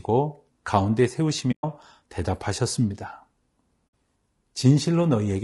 세우시고 가운데 세우시며 대답하셨습니다. 진실로 너희에게